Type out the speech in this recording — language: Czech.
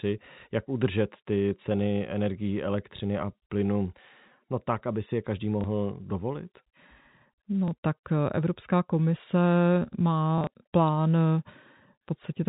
jak udržet ty ceny energii, elektřiny a plynu no tak, aby si je každý mohl dovolit? No tak eh, Evropská komise má plán podstatě